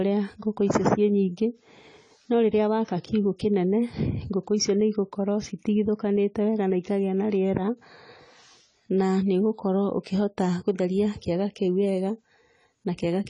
ũrĩa ngũkũ icio ciĩ nyingĩ. No rĩrĩa waka kiugo kĩnene, ngũkũ icio nĩigũkorwo citigithũkanĩte wega na ikagĩa na rĩera, na nĩ ũgũkorwo ũkĩhota gũtheria kĩaga kĩu wega, na kĩaga